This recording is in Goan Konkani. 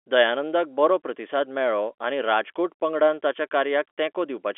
दयानंदाक बरो प्रतिसाद मेळ्ळो आनी राजकोट पंगडान ताच्या कार्याक तेंको दिवपाचें